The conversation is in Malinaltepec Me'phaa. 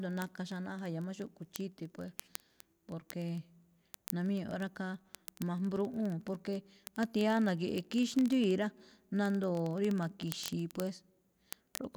édo̱ naka xanáá, ja̱ya̱ má xúꞌkho̱ chíde̱ pues, porque namíñuꞌ rákáá majbrúꞌúu̱n porque, átia̱á na̱gi̱ꞌe̱ kíxndíi rá, nandoo̱ rí maki̱xi̱i̱ pues, rúꞌkho̱